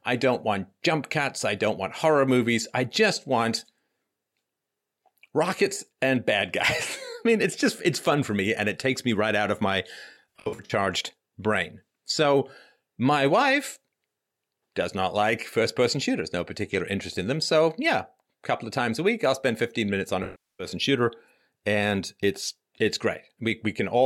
I don't want jump cuts. I don't want horror movies. I just want rockets and bad guys. I mean, it's just, it's fun for me and it takes me right out of my overcharged brain. So my wife does not like first person shooters, no particular interest in them. So yeah, a couple of times a week, I'll spend 15 minutes on person shooter and it's, it's great. We, we can all